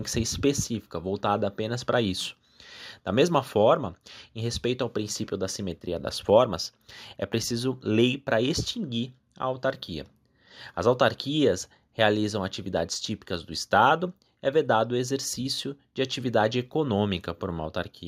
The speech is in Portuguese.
que ser específica, voltada apenas para isso. Da mesma forma, em respeito ao princípio da simetria das formas, é preciso lei para extinguir a autarquia. As autarquias realizam atividades típicas do Estado, é vedado o exercício de atividade econômica por uma autarquia.